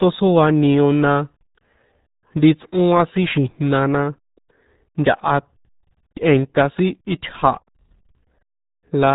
tósóa nio na ri tsꞌóan sin xi̱jna̱ na ntaha tꞌe̱̱nka̱ sin itja̱ la